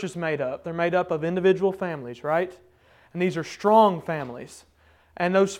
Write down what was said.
made up? They're made up of individual families, right? And these are strong families. And those